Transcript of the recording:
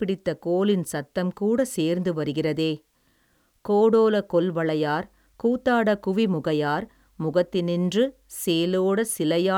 பிடித்த கோலின் சத்தம் கூடச் சேர்ந்து வருகிறதே, கோடோலக் கொல்வளையார், கூத்தாடக் குவிமுகையார், முகத்தினின்று, சேலோடச் சிலை